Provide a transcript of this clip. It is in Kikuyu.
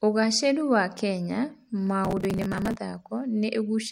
Ũgaacĩru wa Kenya maũndũ-inĩ ma mathako nĩ